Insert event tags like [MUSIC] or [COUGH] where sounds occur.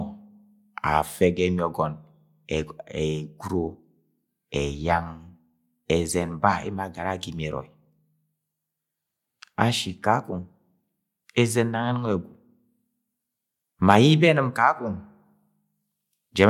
afẹ ga imi ọgọn ayang [UNINTELLIGIBLE] ẹgwururo eyang ẹzẹn ba yẹ ibenṫm kakọng ja mọ